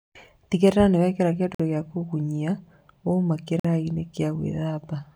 Tigĩrĩra nĩwehaka kĩndũ gĩa kũgunyia wauma kĩrai-inĩ gĩa gwĩthamba